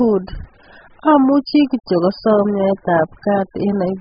amuchi kityo asom nyoote ab kat eng